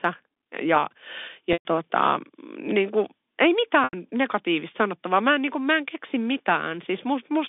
– ja, ja tota, niin kuin, ei mitään negatiivista sanottavaa. Mä en, niin kuin, mä en keksi mitään. Siis must, musta